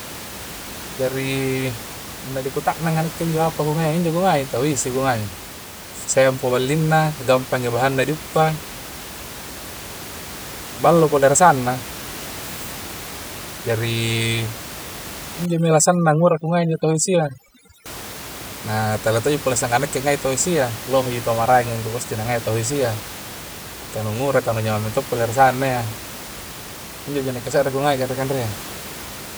jari punna di kuta'nang nakke injo apa ku ngai injo ngungai tahu isi ngungai. sempo hallingna, gampangi bahanna diguppa ballo punna rasanna jari injomi alasanna nguraku ngai tahu isia, loheji tau maraeng intu pasti na ngai tahu is yya, kah nu ngurai, nu kanyamangan to pole rasana yya. injo ji nakke se're ku ngai kanre-kanre a